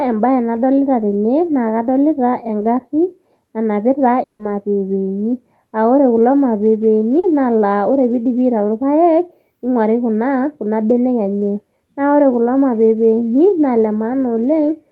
embaye nadolita tene naa kadolita engarri nanapita irmapepeni aa ore kulo mapepeeni naa ore piidipi aitayu irpaek ning'uari kuna kuna benek enye, ore kulo mapeepeni naa ile maana oleng'